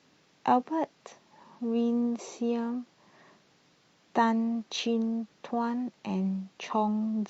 Albert Tan Chin Tuan and Chong